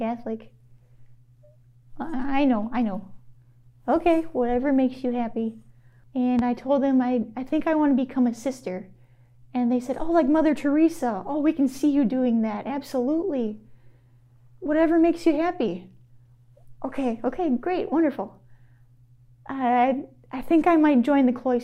Catholic. I know, I know. Okay, whatever makes you happy. And I told them I, I think I want to become a sister. And they said, Oh, like Mother Teresa. Oh, we can see you doing that. Absolutely. Whatever makes you happy. Okay, okay, great, wonderful. I I think I might join the